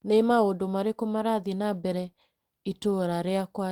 Nĩ maũndũ marĩkũ marathiĩ na mbere itũra rĩakwa